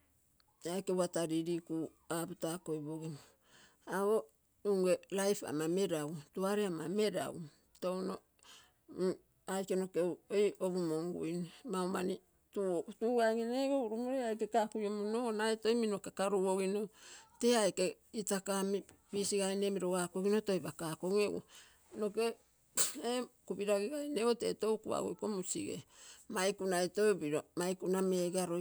Tee aike water lili ku apotagoipogino, apo unge life ama meragu, tuara ama meragu tai aike noge mm aike noge uuoi opumongume maumani tuugai nego urumolo ee aike kagu iomuno ogo nagai toi mimno kagarugogino tee aike iraga. fish logagogino toipagakogim. Egu noge ee upiragi gaina ogo tee tou kuago.